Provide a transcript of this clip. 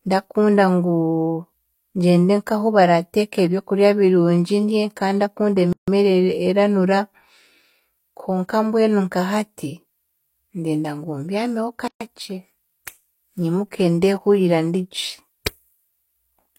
ndakunda ngu ngyende nk'ahu barateeka ebyokura birungi ndye nkandakunda emere e- e- eranura konka mbwenu nka hati, ndenda ngu mbyameho kakye. Nyimuke ndehurira ndigye.